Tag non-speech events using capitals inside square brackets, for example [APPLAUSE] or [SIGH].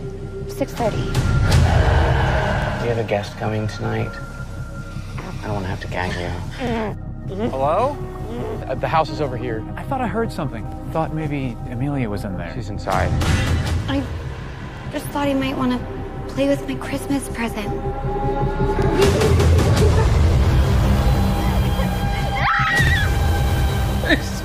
6.30. Do you have a guest coming tonight? I don't want to have to gag you. Mm -hmm. Hello? Uh, the house is over here. I thought I heard something. Thought maybe Amelia was in there. She's inside. I just thought he might want to play with my Christmas present. [LAUGHS] I just